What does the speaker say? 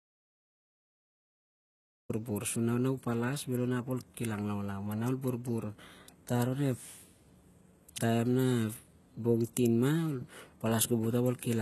Taem nah ep bong tin mah, ol palas kobot ap bhel